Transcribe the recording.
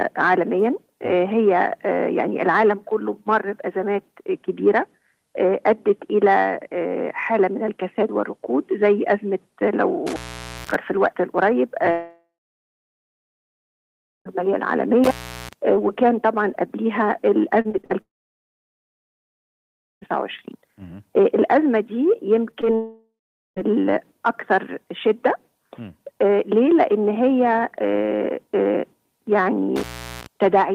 عالميا هي يعني العالم كله مر بأزمات كبيرة آه، أدت إلى آه، حالة من الكساد والركود زي أزمة لو في الوقت القريب المالية العالمية وكان طبعا قبليها أزمة 1929 الأزمة دي يمكن الأكثر شدة ليه؟ لأن هي يعني تداعياتها